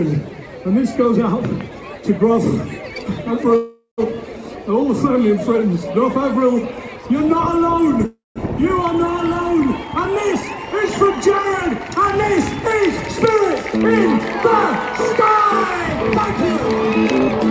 And this goes out to Gruff and and all the family and friends, North Avril, you're not alone. You are not alone. And this is from Jack.